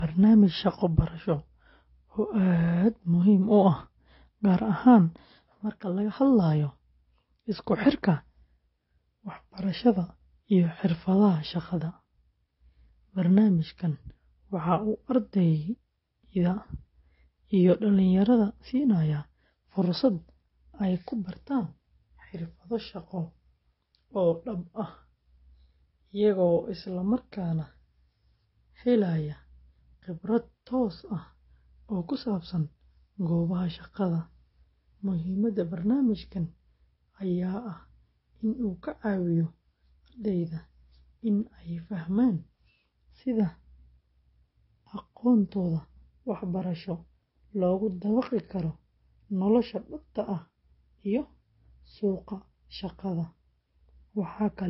barnaamij shaqo-barasho oo aad muhiim u ah, gaar ahaan marka laga hadlayo isku xirka waxbarashada iyo xirfadaha shaqada. Barnaamijkan waxa uu ardayda iyo dhallinyarada siinayaa fursad ay ku bartaan xirfado shaqo oo dhab ah, iyaga oo isla markaana helaya khibrad toos ah oo ku saabsan goobaha shaqada. Muhiimadda barnaamijkan ayaa ah in uu ka caawiyo ardayda in ay fahmaan sida aqoontooda waxbarasho loogu dabaqi karo nolosha dhabta ah iyo suuqa shaqada. Waxa kale